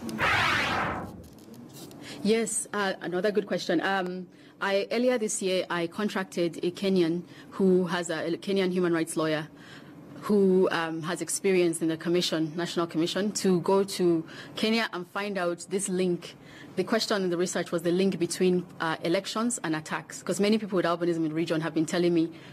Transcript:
Yes, uh, another good question. Um, I, earlier this year, I contracted a Kenyan who has a, a Kenyan human rights lawyer. who um, has experience in the commission, national commission, to go to Kenya and find out this link. The question in the research was the link between uh, elections and attacks, because many people with albinism in the region have been telling me